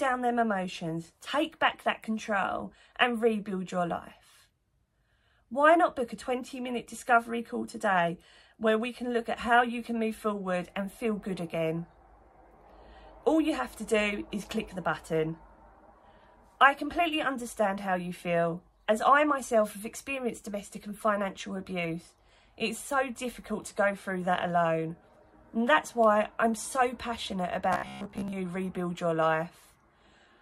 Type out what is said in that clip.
down them emotions, take back that control and rebuild your life. Why not book a 20 minute discovery call today where we can look at how you can move forward and feel good again? All you have to do is click the button. I completely understand how you feel, as I myself have experienced domestic and financial abuse. It's so difficult to go through that alone. And that's why I'm so passionate about helping you rebuild your life.